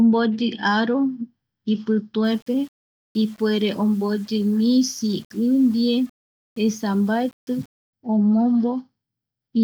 Omboyi aro, ipituepe ipuere omboyi misi i ndie, esa mbaeti omombo